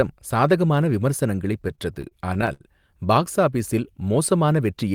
சாதகமான விமர்சனங்களைப் பெற்றது, ஆனால் பாக்ஸ் ஆஃபிஸில் மோசமான வெற்றியைப்